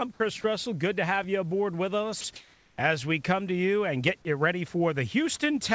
I'm Chris Russell. Good to have you aboard with us as we come to you and get you ready for the Houston